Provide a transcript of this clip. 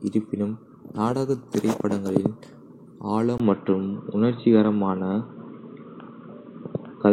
இருப்பினும், நாடகத் திரைப்படங்களின் ஆழம் மற்றும் உணர்ச்சிகரமான